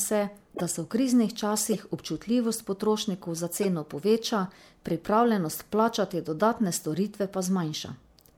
se, da se v kriznih časih občutljivost potrošnikov za ceno poveča, pripravljenost plačati dodatne storitve pa zmanjša.